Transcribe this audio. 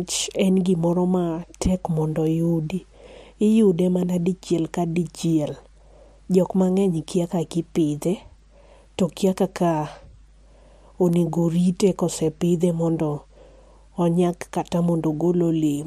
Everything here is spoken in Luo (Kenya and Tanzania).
en gi moro ma tek mondo oyudi. Iyude mana dichiel ka dichiel, jok mangeny to kia kaka ipidhe to kia kaka onego orite ka osepidhe mondo onyak kata mondo ogol olemo.